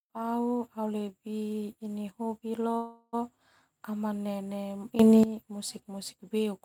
Hobi amanene musik-musik beuk